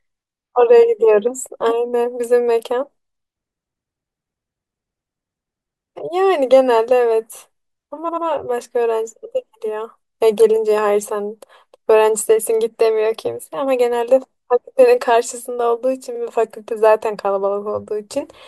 Oraya gidiyoruz. Aynen bizim mekan. Yani genelde evet. Ama başka öğrenciler de geliyor. Ya gelince hayır sen öğrenci değilsin git demiyor kimse. Ama genelde fakültenin karşısında olduğu için ve fakülte zaten kalabalık olduğu için